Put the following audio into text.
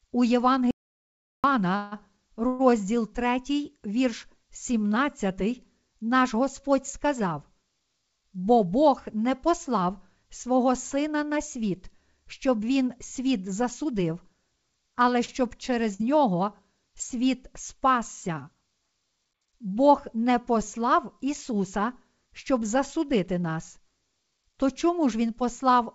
У Євангелії Івана, розділ 3, вірш 17, наш Господь сказав: Бо Бог не послав свого Сина на світ, щоб Він світ засудив але щоб через нього світ спасся. Бог не послав Ісуса, щоб засудити нас. То чому ж Він послав